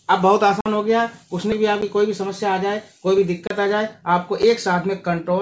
अब बहुत आसान हो गया कुछ नहीं भी आपकी कोई भी समस्या आ जाए कोई भी दिक्कत आ जाए आपको एक साथ में कंट्रोल